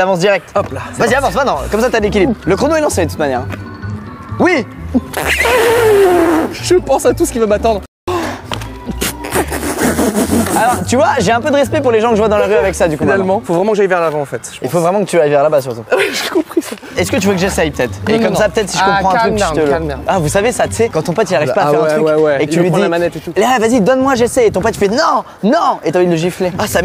t'avances direct. Hop là. Vas-y, avance maintenant, comme ça t'as l'équilibre. Le chrono est lancé de toute manière. Oui Je pense à tout ce qui va m'attendre. Alors, tu vois, j'ai un peu de respect pour les gens que je vois dans la rue avec ça, du coup. Finalement, faut vraiment que j'aille vers l'avant, en fait. Il faut vraiment que tu ailles vers là-bas, surtout. Oui, j'ai compris ça. Est-ce que tu veux que j'essaye, peut-être Et comme ça, peut-être, si je ah, comprends un truc, je te le. Ah, vous savez ça, tu sais, quand ton pote il arrive bah, pas à faire ah un truc et que tu lui dis. Là, vas-y, donne-moi, j'essaie. Et ton pote, il fait non, non Et t'as envie de le gifler. Ah, ça